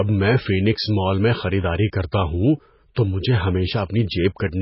جب میں Phoenix mall میں خریداری کرتا ہوں تو مجھے ہمیشہ اپنی جیب کٹنے